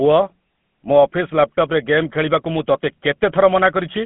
ପୁଅ, ମୋ' ଅଫିସ୍‌ ଲ୍ୟାପ୍‌ଟପ୍‌ରେ ଗେମ୍ ଖେଳିବାକୁ ମୁଁ ତତେ କେତେ ଥର ମନାକରିଛି?